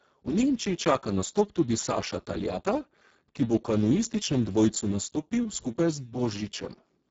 V Nemčiji čaka nastop tudi Saša Taljata, ki bo v kanuističnem dvojcu nastopil skupaj z Božičem.